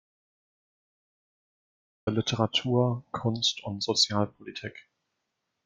Litteratur, Kunst und Sozialpolitik".